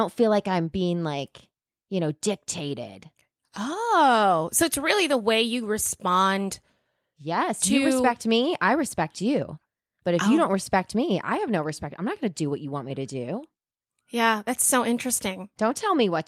don't feel like I'm being like, you know, dictated. Oh, so it's really the way you respond. Yes, to... you respect me, I respect you. But if oh. you don't respect me, I have no respect. I'm not going to do what you want me to do. Yeah, that's so interesting. Don't tell me what